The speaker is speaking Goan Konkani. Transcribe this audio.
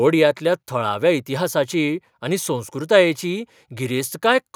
कंबोडियांतल्या थळाव्या इतिहासाची आनी संस्कृतायेची गिरेस्तकाय